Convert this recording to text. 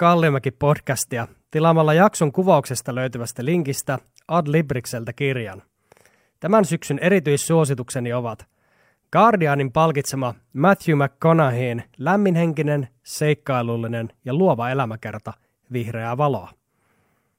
Kalliomäki podcastia tilaamalla jakson kuvauksesta löytyvästä linkistä ad Adlibrikseltä kirjan. Tämän syksyn erityissuositukseni ovat Guardianin palkitsema Matthew McConaugheyin lämminhenkinen, seikkailullinen ja luova elämäkerta Vihreää valoa